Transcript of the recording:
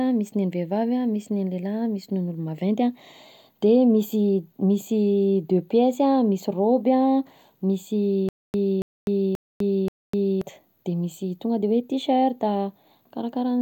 misy ny an'ny vehivavy, misy ny an'ny lehilahy, misy ny an'olo maventy an de misy, misy deux pièces an, misy robe an, misy de misy tonga de hoe t-shirta, karakanzany.